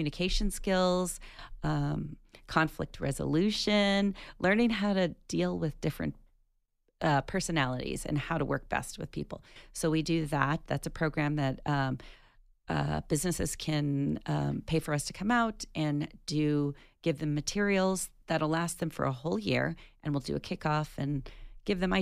communication skills, um, conflict resolution, learning how to deal with different uh, personalities and how to work best with people. So we do that. That's a program that um, uh, businesses can um, pay for us to come out and do give them materials that'll last them for a whole year and we'll do a kickoff and give them